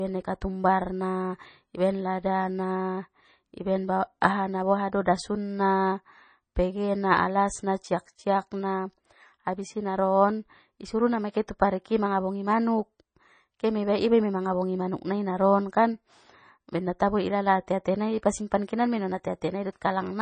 baenna katumbarna, i baen ladana, i baen bawa ahana bo ahana do dasunna, pegena alasna ciak ciak na, abis i naron, isuruna mei ke tupariki mangabongi manuk, kemeiba i iba mei mangabongi manuk nai naronkan, ben na taboi ilala ate ate nai pasimpan kenanmei non ate ate ani dot kalang